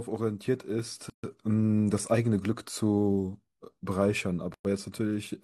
orientiert ist, ähm, das eigene Glück zu bereichern, aber jetzt natürlich